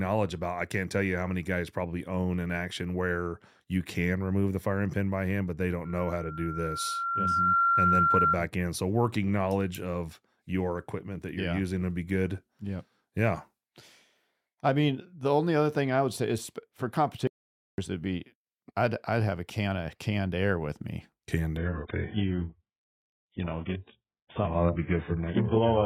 knowledge about? I can't tell you how many guys probably own an action where you can remove the firing pin by hand, but they don't know how to do this. Yes. Mm-hmm. And then put it back in. So working knowledge of your equipment that you're yeah. using would be good. Yeah. Yeah. I mean, the only other thing I would say is for competition shooters, it'd be I'd I'd have a can of canned air with me. Canned air, okay. You you know, get some. Oh, that'd be good for a night. You blow